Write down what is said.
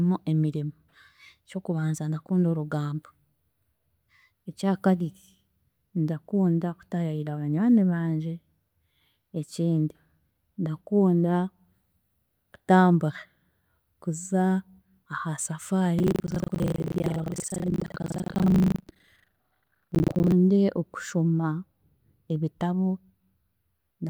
emirimo, eky'okubanza ndakunda orugambo, ekya kabiri, ndakunda kutaayaayira banywani bangye. Ekindi ndakunda kutambura kuza aha safaari, kuza kureeba ebyaro bisa ebintakazagamu, nkunde kushoma ebitabo,